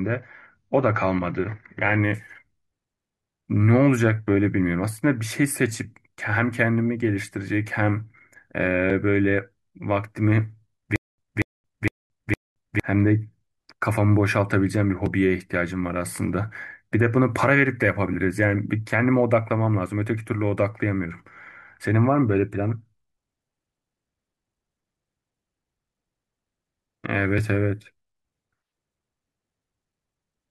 dibinde. O da kalmadı. Yani ne olacak böyle bilmiyorum. Aslında bir şey seçip hem kendimi geliştirecek hem e, böyle vaktimi Hem de kafamı boşaltabileceğim bir hobiye ihtiyacım var aslında. Bir de bunu para verip de yapabiliriz. Yani bir kendime odaklamam lazım. Öteki türlü odaklayamıyorum. Senin var mı böyle plan? Evet evet.